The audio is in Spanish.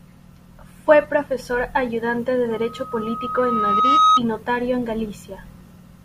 Fue profesor ayudante de Derecho político en Madrid y notario en Galicia.